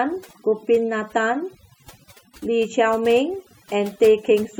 Gopinathan Lee Chiaw Meng and Tay Kheng